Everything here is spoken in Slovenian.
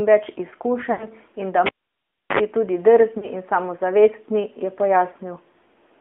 več izkušenj in da biti tudi drzni in samozavestni, je pojasnil.